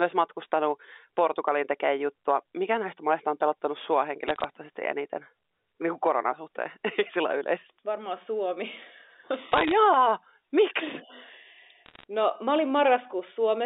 myös matkustanut Portugalin tekemään juttua. Mikä näistä maista on pelottanut sua henkilökohtaisesti eniten? Niin kuin koronan suhteen, sillä yleisesti. Varmaan Suomi. Ai jaa, miksi? No mä olin marraskuussa